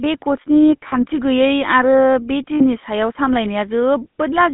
बे क'चनि खान्थि गैयै आरो बे टीमनि सायाव सामलायनाया जोबोद